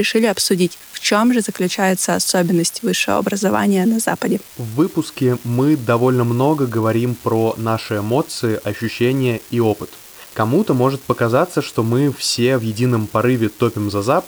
решили обсудить, в чем же заключается особенность высшего образования на Западе. В выпуске мы довольно много говорим про наши эмоции, ощущения и опыт. Кому-то может показаться, что мы все в едином порыве топим за Запад